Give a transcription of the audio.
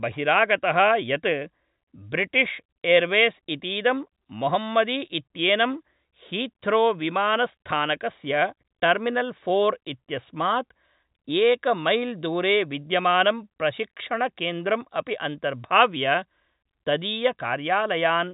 बहिरागतः यत् British Airways इतीदं मोहम्मदी इत्येनं हीथ्रोविमानस्थानकस्य टर्मिनल् फोर् इत्यस्मात् एकमैल्दूरे विद्यमानं प्रशिक्षणकेन्द्रम् अपि अन्तर्भाव्य तदीयकार्यालयान्